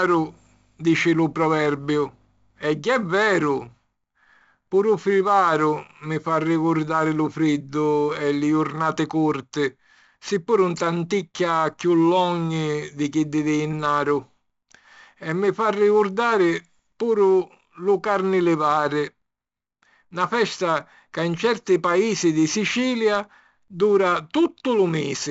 dici lu proverbiu. E je veru! Puru Frivaru mi fa rigurdari lu friddu e li jurnati curti, si puru 'n tanticchia chiù longhi di chiddi di Jinnaru. E mi fa rigurdari puru lu Carnilivari, na festa ca in certi paisi di Sicilia dura tuttu lu misi.